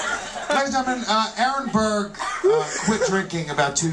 Ladies and gentlemen, uh, Aaron Berg uh, quit drinking about two